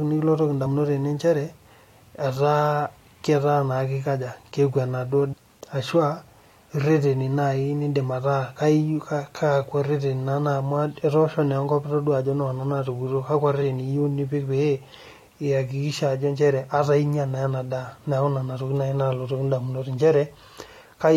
nikilotokie edamunot Tena naa etaa keeku enaduo ashu ereteni najii amu etosho naa enkop Nona natupukuo kakua reteni epik pee eyakikisha Ajo njere etaa enyia ena daa neeku enatoki naaji nalotoki edamunot njere kaji